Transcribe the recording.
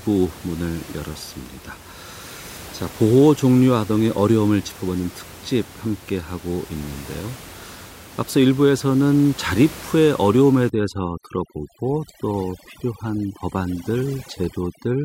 2부 문을 열었습니다. 자, 보호 종류 아동의 어려움을 짚어보는 특집 함께 하고 있는데요. 앞서 1부에서는 자립 후의 어려움에 대해서 들어보고 또 필요한 법안들, 제도들,